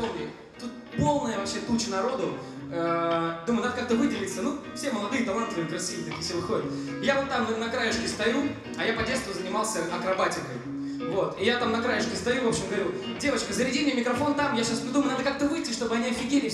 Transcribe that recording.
помню, тут полная вообще туча народу, э, думаю, надо как-то выделиться. Ну, все молодые, талантливые, красивые такие все выходят. Я вот там на краешке стою, а я по детству занимался акробатикой. Вот. И я там на краешке стою, в общем, говорю, девочка, заряди мне микрофон там, я сейчас придумаю, надо как-то выйти, чтобы они офигели